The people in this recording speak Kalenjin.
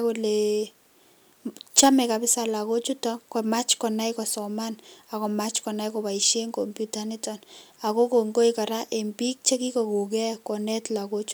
kolee chome kabiza Lagok chuto komach konai kosoman, akomach Konai koboisien computer niton ako kongoi kora enn bik che kikokongee konet Lagochuton.